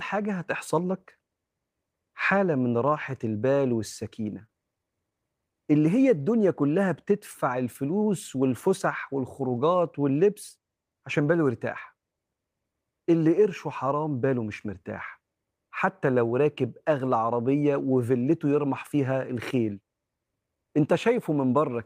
حاجة هتحصل لك حالة من راحة البال والسكينة اللي هي الدنيا كلها بتدفع الفلوس والفسح والخروجات واللبس عشان باله يرتاح اللي قرشه حرام باله مش مرتاح حتى لو راكب أغلى عربية وفلته يرمح فيها الخيل انت شايفه من بره